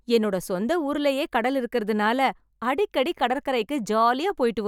என்னோட சொந்த ஊரிலேயே கடல் இருக்கிறதுனால, அடிக்கடி கடற்கரைக்கு ஜாலியா போயிட்டு